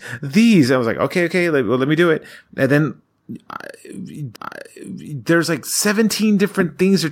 these. I was like, okay, okay, let, well, let me do it. And then I, there's like 17 different things they're